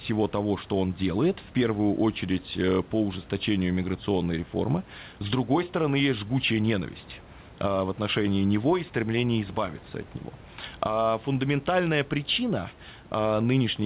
всего того, что он делает, в первую очередь э, по ужесточению миграционной реформы. С другой стороны, есть жгучая ненависть а, в отношении него и стремление избавиться от него. А фундаментальная причина а, нынешней